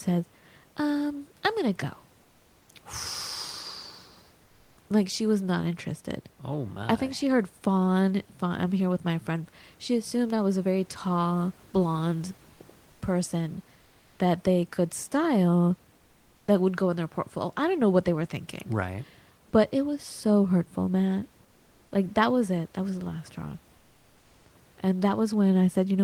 says, um, I'm going to go. like she was not interested. Oh my! I think she heard fawn. Fawn. I'm here with my friend. She assumed I was a very tall, blonde person that they could style that would go in their portfolio. I don't know what they were thinking. Right. But it was so hurtful, Matt. Like that was it. That was the last straw. And that was when I said, you know